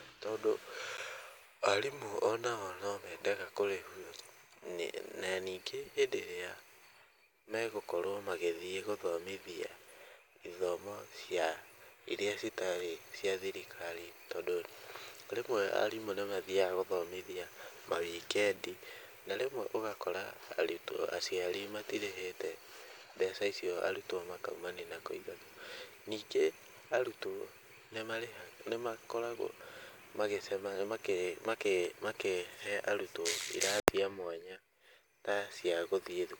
tondũ arimũ onao no mendaga kũrĩhũo na ningĩ hĩndĩ ĩrĩa megũkorwo magĩthiĩ gũthomithia ithomo cia iria citarĩ cia thirikari tondũ rĩmwe arimũ nĩmathiaga gũthomithia mawikendi na rĩmwe ũgakora arutwo aciari matirĩhĩte mbeca icio arutwo makaumania na kũingatwo. Ningĩ arutwo nĩmarĩha nĩmakoragwo magĩcemania makĩhe arutwo irathi cia mwanya ta cia gũthiĩ